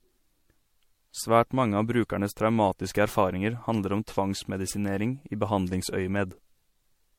Svært mange av brukernes traumatiske erfaringer handler om tvangsmedisinering i behandlingsøyemed.